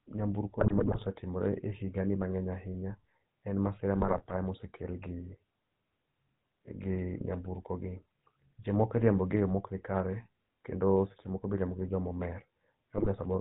nyamburko ni mabende osetimore higani ahinya en masira mar apaya ma osekel gi, gi nyamburko gi. Seche moko iriembogi e yoo maok ni kare kendo seche moko be iriembo gi ngama omer momiyo samoro